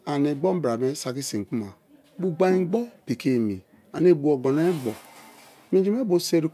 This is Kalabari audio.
igbo bra me saki sin kuma bu gbain igbo pi̱ki̱ emi ane b u ogono igbo minji me bo seri